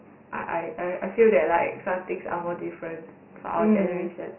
I I I feel that like some things are more different from our generation